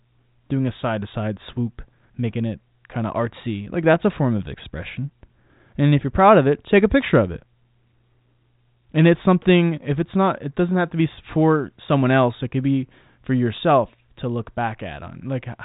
doing a side to side swoop making it kind of artsy. Like that's a form of expression. And if you're proud of it, take a picture of it. And it's something if it's not it doesn't have to be for someone else, it could be for yourself to look back at on. Like